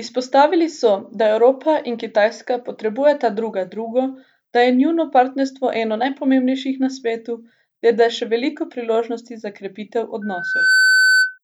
Izpostavili so, da Evropa in Kitajska potrebujeta druga drugo, da je njuno partnerstvo eno najpomembnejših na svetu ter da je še veliko priložnosti za krepitev odnosov.